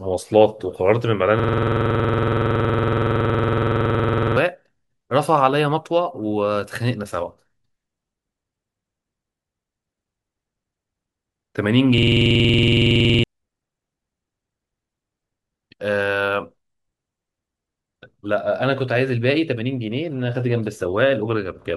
مواصلات وقررت من بعدها إن السواق رفع عليا مطوه واتخانقنا سوا 80 جنيه آه لا انا كنت عايز الباقي 80 جنيه ان انا خدت جنب السواق الاجره كانت كانت